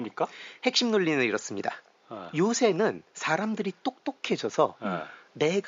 원합니까 핵심 논리는 이렇습니다 네. 요새는 사람들이 똑똑해져서 네. 내가